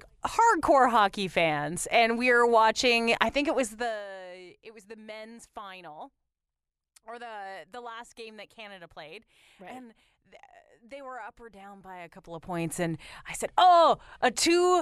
hardcore hockey fans, and we are watching. I think it was the it was the men's final or the the last game that Canada played, right. and th- they were up or down by a couple of points, and I said, "Oh, a two